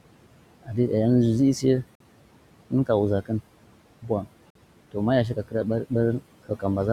adi ayam zɨl shiye hɨmɨn ka wuzakɨn bwang to maya shiye ka kɨrya ɓari ka mbaza